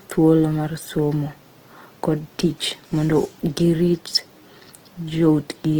thuolo mar somo kod tich mondo girit joutgi